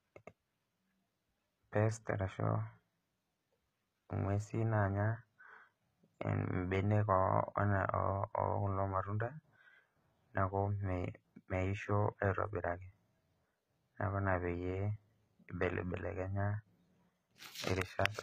ng'uesi Anya mbenek oo kulo matunda]cs]neeku mwisho aitobiraki neeku ena pibelibelekenya erishat